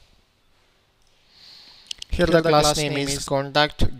Here the class name is contact